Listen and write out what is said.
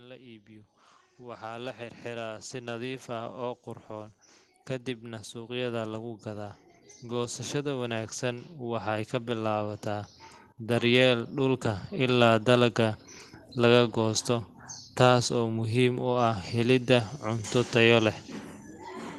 la iibiyo, waxaa la xirxiraa si nadiif ah oo qurxoon, kadibna suuqyada lagu gadaa. Goosashada wanaagsan waxay ka bilaabataa daryeelka dhulka ilaa dalagga laga goosto, taas oo muhiim u ah helidda cunto tayo leh.